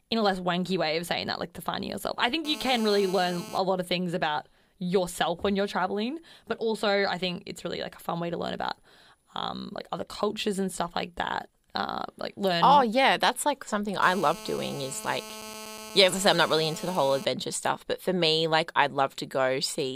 in a less wanky way of saying that like to find yourself i think you can really learn a lot of things about yourself when you're traveling. But also, I think it's really like a fun way to learn about um, like other cultures and stuff like that. Uh, like learn. Oh yeah, that's like something I love doing. Is like yeah, as I said, I'm not really into the whole adventure stuff, but for me, like, I'd love to go see